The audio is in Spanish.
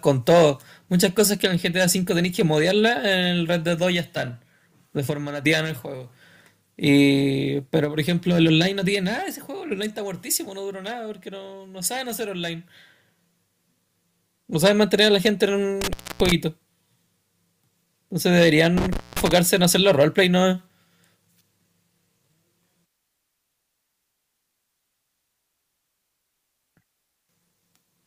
con todo. Muchas cosas que en el GTA V tenéis que modiarlas, en el Red Dead 2 ya están, de forma nativa en el juego. Y, pero por ejemplo, el online no tiene nada, de ese juego, el online está muertísimo, no duró nada, porque no, no saben hacer online, no saben mantener a la gente en, un- jueguito. Entonces deberían enfocarse en hacer los roleplay, ¿no?